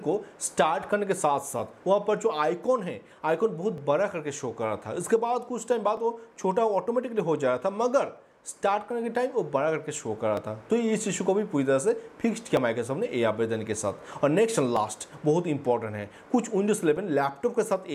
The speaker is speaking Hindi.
को स्टार्ट करने के साथ साथ वहाँ पर जो आइकॉन है आइकॉन बहुत बड़ा करके शो कर रहा था इसके बाद कुछ टाइम बाद वो छोटा ऑटोमेटिकली हो जा रहा था मगर स्टार्ट करने के टाइम वो बड़ा करके शो तो तो कर रहा था तो इस इशू को भी पूरी तरह से फिक्स्ड किया माइक्रोसॉफ्ट ने ए आवेदन के साथ और नेक्स्ट एंड लास्ट बहुत इंपॉर्टेंट है कुछ विंडोज 11 लैपटॉप के साथ ये